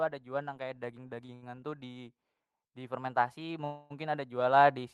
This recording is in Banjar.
ada jua nang daging- dagingan tu difermentasi mungkin ada jua lah disimpannya diulah